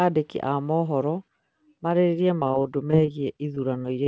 andĩki a mohoro marĩrĩrie maũndũ megiĩ ithurano iria